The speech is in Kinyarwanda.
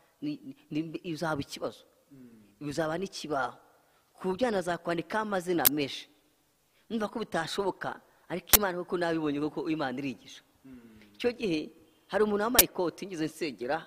uzaba ikibazo mm. uzaba n'ikibaho ku byo nazakwandikaho amazina menshi numva ko bitashoboka ariko imana kuko nabibonye kuko imana irigisha hmm. icyo gihe hari umuntu wambaye ikoti ngeze nsengera